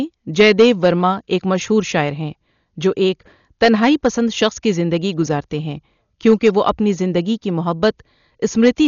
جے دیو ورما ایک مشہور شاعر ہیں جو ایک تنہائی پسند شخص کی زندگی گزارتے ہیں کیونکہ وہ اپنی زندگی کی محبت، اسمرتی